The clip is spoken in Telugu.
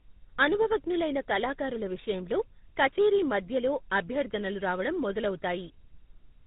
అనుభవజ్ఞులైన కళాకారుల విషయంలో, కచేరీ మధ్యలో, అభ్యర్థనలు రావడం మొదలవుతాయి.